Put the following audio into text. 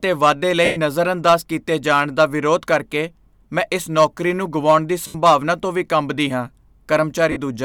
ਅਤੇ ਵਾਧੇ ਲਈ ਨਜ਼ਰਅੰਦਾਜ਼ ਕੀਤੇ ਜਾਣ ਦਾ ਵਿਰੋਧ ਕਰਕੇ ਮੈਂ ਇਸ ਨੌਕਰੀ ਨੂੰ ਗੁਆਉਣ ਦੀ ਸੰਭਾਵਨਾ ਤੋਂ ਵੀ ਕੰਬਦੀ ਹਾਂ ਕਰਮਚਾਰੀ ਦੂਜਾ